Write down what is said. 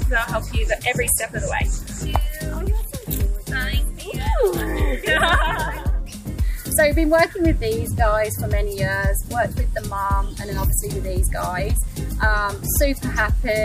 they'll help you every step of the way. so we've been working with these guys for many years, worked with the mum and then obviously with these guys. Um, super happy